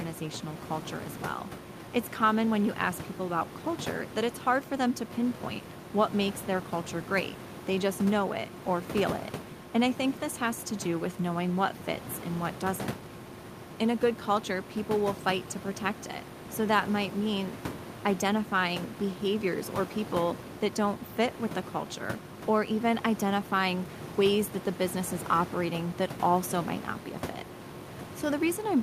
organizational culture as well. It's common when you ask people about culture that it's hard for them to pinpoint what makes their culture great. They just know it or feel it. And I think this has to do with knowing what fits and what doesn't. In a good culture, people will fight to protect it. So that might mean identifying behaviors or people that don't fit with the culture, or even identifying ways that the business is operating that also might not be a fit. So, the reason I'm